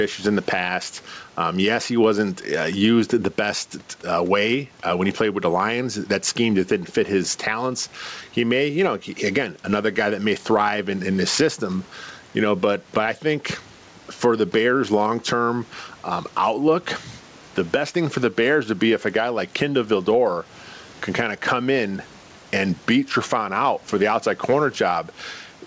issues in the past. Um, yes, he wasn't uh, used the best uh, way uh, when he played with the Lions. That scheme just didn't fit his talents. He may, you know, he, again, another guy that may thrive in, in this system, you know, but but I think – for the Bears' long term um, outlook, the best thing for the Bears would be if a guy like Kindle Vildor can kind of come in and beat Trufant out for the outside corner job.